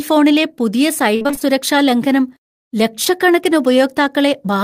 ഫോണിലെ പുതിയ സൈബർ സുരക്ഷാ ലംഘനം ലക്ഷക്കണക്കിന് ഉപയോക്താക്കളെ